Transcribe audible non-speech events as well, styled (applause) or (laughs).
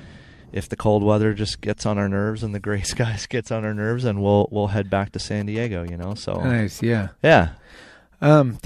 if the cold weather just gets on our nerves and the gray (laughs) skies gets on our nerves, and we'll we'll head back to San Diego. You know, so nice, yeah, yeah. Um,